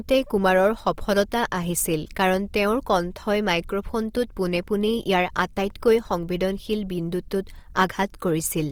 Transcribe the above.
মতে, কুমাৰৰ সফলতা আহিছিল কাৰণ তেওঁৰ কণ্ঠই মাইক্ৰ'ফোনটোত পোনে পোনেই ইয়াৰ আটাইতকৈ সংবেদনশীল বিন্দুটোত আঘাত কৰিছিল।